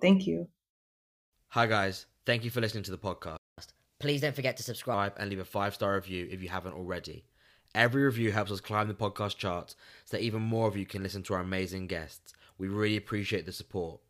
Thank you. Hi guys. Thank you for listening to the podcast. Please don't forget to subscribe and leave a five star review if you haven't already. Every review helps us climb the podcast charts so that even more of you can listen to our amazing guests. We really appreciate the support.